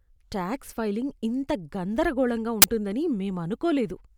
Talks filing ఇంత గందరగోళంగా ఉంటుందని మేం అనుకోలేదు!